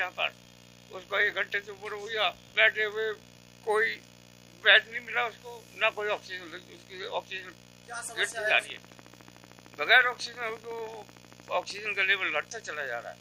यहाँ पर उसको एक घंटे से ऊपर हो गया बैठे हुए कोई बेड नहीं मिला उसको ना कोई ऑक्सीजन उसकी ऑक्सीजन जा रही है बगैर ऑक्सीजन उसको ऑक्सीजन का लेवल घटता चला जा रहा